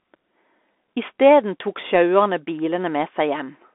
Isteden tok sjauerne bilene med seg hjem.